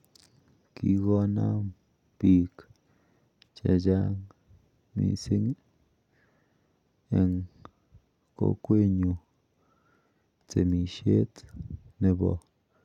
Kikonam biik chechang mising eng kokwenyu temishet nepo